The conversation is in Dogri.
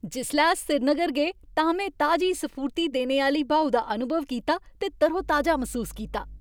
जिसलै अस श्रीनगर गे तां में ताजी स्फूर्ति देने आह्‌ली ब्हाऊ दा अनुभव कीता ते तरोताजा मसूस कीता।